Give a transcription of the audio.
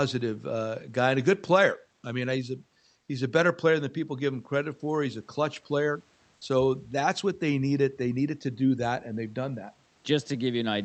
positive uh, guy and a good player. I mean, he's a He's a better player than people give him credit for. He's a clutch player. So that's what they needed. They needed to do that, and they've done that. Just to give you an